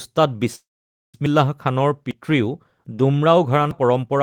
উস্তাদ বিস্মিল্লাহ খানৰ পিতৃও ডুমৰাও ঘৰানা পৰম্পৰাৰ